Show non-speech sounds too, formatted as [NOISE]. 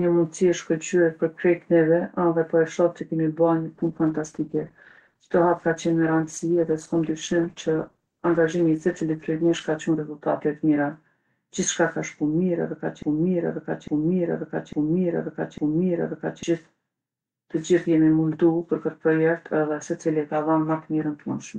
një mundsi e shkëlqyer për krejt neve edhe po e shoh që kemi ba nji punë fantastike. Çdo hap ka qenë me randsi edhe s'kom dyshim që angazhimi i secilit prej nesh ka [UNINTELLIGIBLE] rezultate t'mira. Gjithshka ka shku mirë edhe ka gjithë, të gjithë jemi mundu për këtë projekt edhe secili e ka dhanë ma t'mirën t'mundshme.